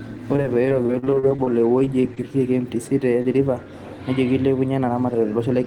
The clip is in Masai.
Ore peiro peelotu abol ewueji o nkiri e KMC te Athiriver nejo keilepunye ena eramatare to losho le